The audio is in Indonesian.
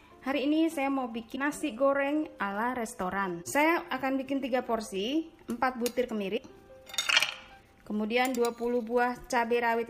Hari ini saya mau bikin nasi goreng ala restoran. Saya akan bikin 3 porsi, 4 butir kemiri, kemudian 20 buah cabai rawit